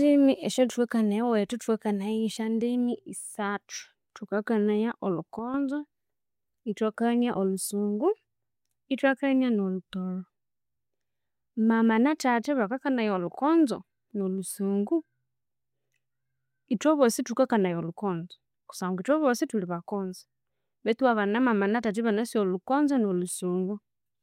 ndimi thukakanaya ewethu thukakanaya esyo ndimi isathu, thukakanaya olhukonzo, ithwakania olhusungu, no lhuthoro, mama na thatha bakakanaya olhukonzo no lhusungu, Ithwabosi thukakanaya olhukonzo kusangwa ithwabosi thulhibakonzo bethu iwabana ma bana thatha ibanasi olhukonzo no olhusungu